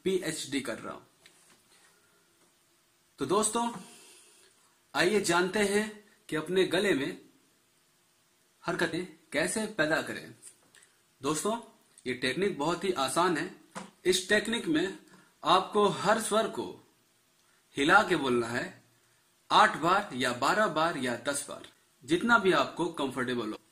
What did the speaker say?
PhD कर रहा हूं तो दोस्तों आइए जानते हैं कि अपने गले में हरकतें कैसे पैदा करें दोस्तों ये टेक्निक बहुत ही आसान है इस टेक्निक में आपको हर स्वर को हिला के बोलना है आठ बार या बारह बार या दस बार जितना भी आपको कंफर्टेबल